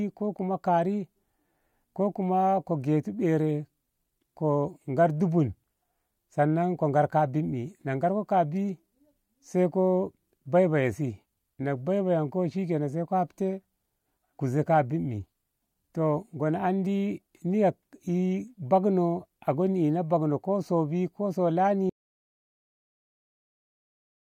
ko kuma kari ko kuma ko getu ɓerum ko ngar dubun sanna ko ngar ka bim na ko ngar ko ka bi ku baibai si na ko baibabi sai ku hafteku ze ka bin ei toh ngo na andi niyya babbno agonni ina babno ko sobi ko so lani